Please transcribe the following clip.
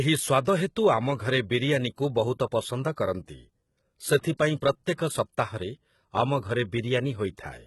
ଏହି ସ୍ଵାଦ ହେତୁ ଆମ ଘରେ ବିରିୟାନିକୁ ବହୁତ ପସନ୍ଦ କରନ୍ତି । ସେଥିପାଇଁ ପ୍ରତ୍ୟେକ ସପ୍ତାହରେ ଆମ ଘରେ ବିରିୟାନି ହୋଇଥାଏ ।